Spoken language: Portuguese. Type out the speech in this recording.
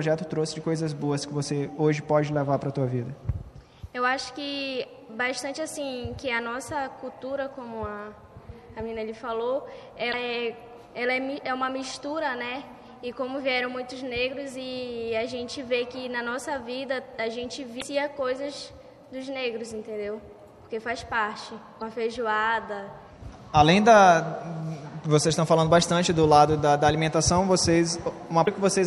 projeto trouxe de coisas boas que você hoje pode levar para a tua vida? Eu acho que bastante assim que a nossa cultura, como a, a menina ali falou, ela é ela é, é uma mistura, né? E como vieram muitos negros e a gente vê que na nossa vida a gente vivencia coisas dos negros, entendeu? Porque faz parte, a feijoada, além da vocês estão falando bastante do lado da, da, alimentação, vocês uma que vocês